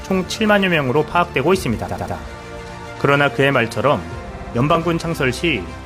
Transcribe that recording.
총 7만여 명으로 파악되고 있습니다. 그러나 그의 말처럼 연방군 창설 시